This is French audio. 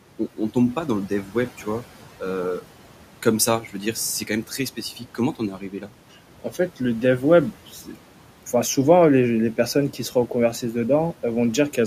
On, on tombe pas dans le dev web, tu vois. Euh, comme ça Je veux dire, c'est quand même très spécifique. Comment t'en es arrivé là En fait, le dev web, enfin souvent les, personnes qui se reconvertissent dedans, elles vont dire qu'elles